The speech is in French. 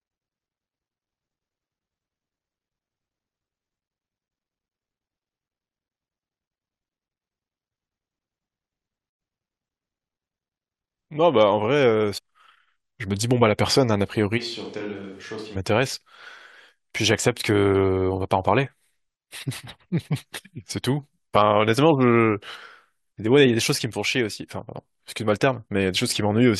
Non bah en vrai euh, je me dis bon bah la personne a un a priori sur telle euh, chose qui m'intéresse. Puis j'accepte que euh, on va pas en parler. C'est tout. Enfin, honnêtement, je... il y a des ouais, il y a des choses qui me font chier aussi. Enfin, pardon, excuse-moi le terme, mais il y a des choses qui m'ennuient